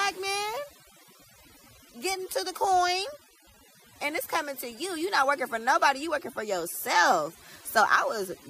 to the coin and it's coming to you. You're not working for nobody. You working for yourself. So I was